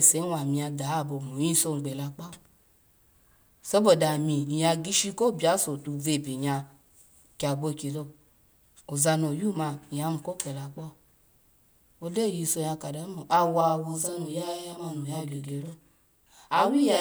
wa nyya dabo mo yiso ny gbela kpawo soboda ami yagishi obiase out benye kya gbokilo ozano yuma nyya yimu ko kela kpawo ogyo yiso ya kadanu mu awo awo ozano ya yamani gyo gyolo awiyaye